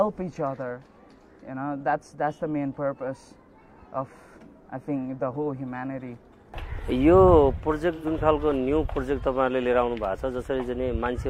help each other. You know that's that's the main purpose of I think the whole humanity. यो project जुन खालको new project तपाईँहरूले लिएर आउनु भएको छ जसरी चाहिँ मान्छेहरू